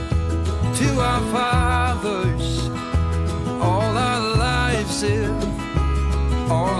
to our fathers inclusive, all